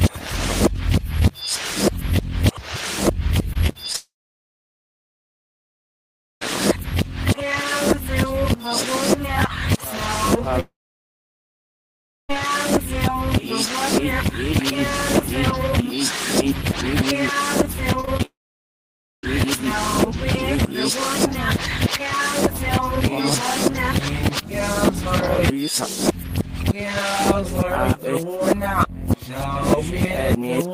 you something. am work the one Show me the